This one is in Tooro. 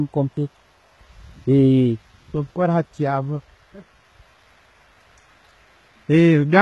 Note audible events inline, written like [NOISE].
[UNINTELLIGIBLE]